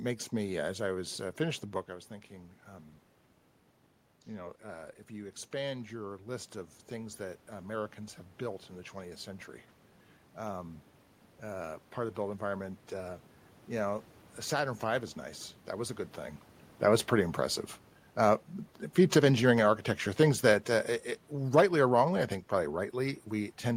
makes me, as I was uh, finished the book, I was thinking, um, you know, uh, if you expand your list of things that Americans have built in the 20th century, um, uh, part of the built environment, uh, you know, Saturn V is nice. That was a good thing. That was pretty impressive. Uh, feats of engineering and architecture, things that, uh, it, rightly or wrongly, I think probably rightly, we tend